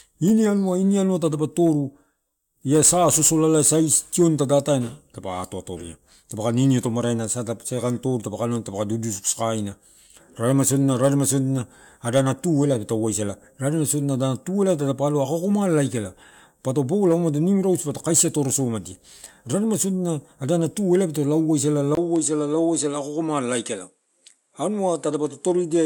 ini anua, ini anua toru ia, sa, sosolalai sai tioni tuda atea ena dapa ato atoria, dapaka niniotomaraina, sai kain toru tadapa aloina, dapaka duduku sakaina, raremain sodina, raremai sodina adana tu elae peto waisala. Raremai sodina ada tu eh tadapa aloa, akoakomala, aikala, pato bola nimu anua rausu akoakomala ika. ra-remaisodina da tu peto lao wasala, lao wasala, lao wasala akoakomala aika. Anua tadapato toridia